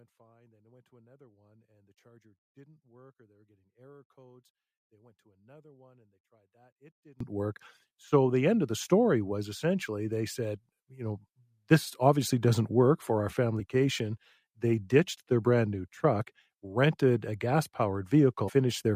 went fine then it went to another one and the charger didn't work or they were getting error codes they went to another one and they tried that it didn't work so the end of the story was essentially they said you know this obviously doesn't work for our family vacation they ditched their brand new truck rented a gas powered vehicle finished their